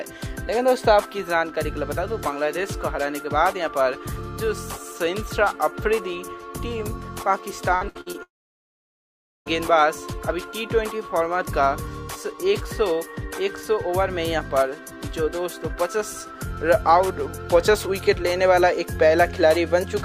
लेकिन दोस्तों आपकी जानकारी के लिए बता दूँ बांग्लादेश को हराने के बाद यहाँ पर जो सिंसरा अफरीदी टीम पाकिस्तान की गेंदबाज अभी टी ट्वेंटी फॉर्मेट का 100 100 ओवर में यहाँ पर जो दोस्तों पचास आउट पचास विकेट लेने वाला एक पहला खिलाड़ी बन चुका